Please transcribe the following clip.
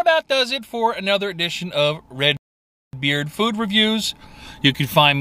about does it for another edition of Red Beard Food Reviews. You can find